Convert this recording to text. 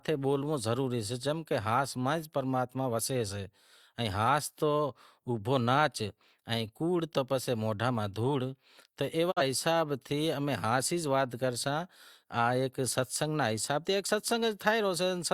بولنڑو ضروری سے چم کہ حق ماں پرماتما وستو سے، ان ہاچ تو ابھو ناچ ان کوڑ تو موہنڈا ماں دھوڑ تو ایوا حساب تھی امیں ہاسی وات کرساں، ست سنگ کرسان، ست سنگ تو تھے رو سے،